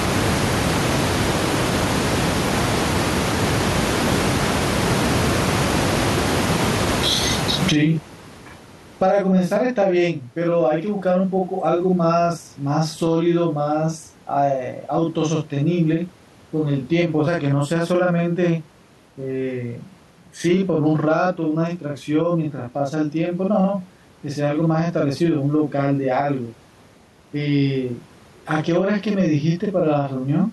Sí. Para comenzar está bien, pero hay que buscar un poco algo más, más sólido, más eh, autosostenible con el tiempo. O sea, que no sea solamente, eh, sí, por un rato, una distracción mientras pasa el tiempo. No, no, que sea algo más establecido, un local de algo. Eh, ¿a qué hora es que me dijiste para la reunión?